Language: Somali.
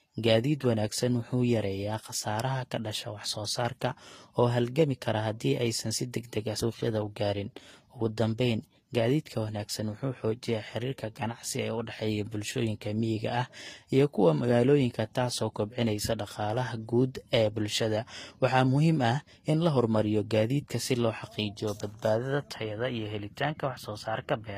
gaadiid wanaagsan wuxuu yareeyaa khasaaraha ka dhasha wax soo saarka oo haligami kara haddii aysan si degdeg ah suuqyada u gaarin. Ugu dambayn, gaadiidka wanaagsan wuxuu xoojiyaa xiriirka ganacsi ee u dhexeeya bulshooyinka miyiga ah iyo kuwa magaalooyinka, taasoo kobcinaysa dhaqaalaha guud ee bulshada. Waxaa muhiim ah in la horumariyo gaadiidka si loo xaqiijiyo badbaadada, tayada, iyo helitaanka wax soo saarka